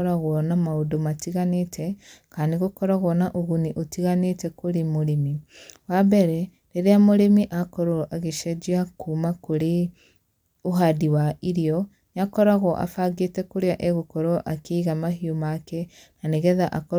na maũndũ matiganĩte kana nĩ gũkoragwo na ũguni ũtiganĩte kũrĩ mũrĩmi. Wambere rĩrĩa mũrĩmi akorwo agĩcenjia kuuma kũrĩ ũhandĩ wa irio, nĩ akoragwo abangĩte kũrĩa agũkorwo akĩiga mahiũ make na nĩgetha akorwo